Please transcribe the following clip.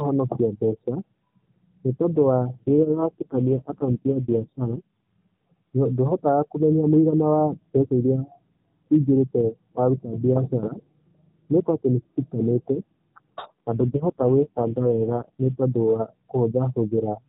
kũhonokia mbeca, nĩ tondũ wa rĩrĩa watũkania account ya biacara, ndũhotaga kũmenya mũigana wa mbeca iria cingirĩte wa ruta biacara, nĩgũkorwo atĩ nĩ citukanĩte na ndũngĩhota gwĩbanga wega nĩtondũ wa kũhũthahũthĩra